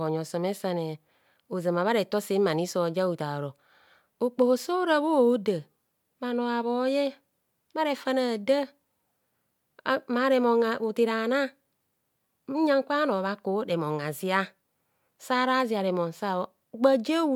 ovonyi osome sane ozama bhare to samani soja ota oro okpo so ra bhohoda bhano habhoye bharefane ada bha remon otere ana nyon kwa bhana bhaka remon azia sarazia remon sora gbaje he